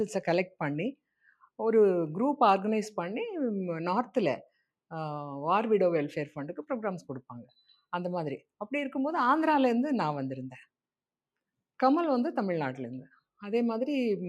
collect பண்ணி ஒரு group organise பண்ணி நார்த்தில் வார் விடோ வெல்ஃபேர் ஃபண்டுக்கு ப்ரோக்ராம்ஸ் கொடுப்பாங்க அந்த மாதிரி அப்படி இருக்கும்போது ஆந்திராலேருந்து நான் வந்திருந்தேன் கமல் வந்து தமிழ்நாட்டிலேருந்து அதே மாதிரி